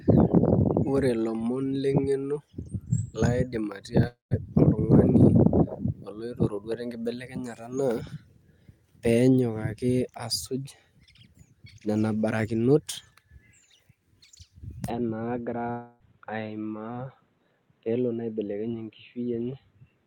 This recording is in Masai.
Ore ilomon leng'eno laidim atoliki oltung'ani oloito iroruat enkibelekenyata naa pee enyok ake asuj nena barakiot nena naagira aimaa pee elo naa aibelekeny enkishui enye